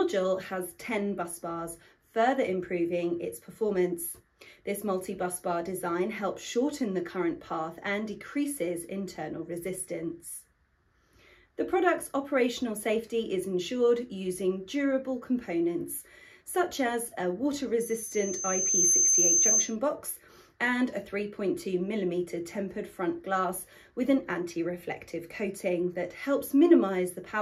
module has 10 bus bars, further improving its performance. This multi-bus bar design helps shorten the current path and decreases internal resistance. The product's operational safety is ensured using durable components, such as a water-resistant IP68 junction box and a 3.2mm tempered front glass with an anti-reflective coating that helps minimise the power